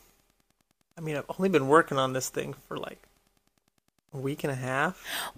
I mean, I've only been working on this thing for like a week and a half.